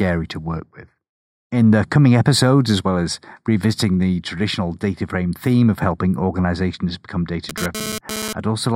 scary to work with. In the coming episodes, as well as revisiting the traditional data frame theme of helping organizations become data driven, I'd also